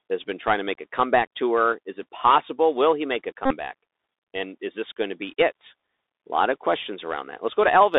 Has been trying to make a comeback tour. Is it possible? Will he make a comeback? And is this going to be it? A lot of questions around that. Let's go to Elvis,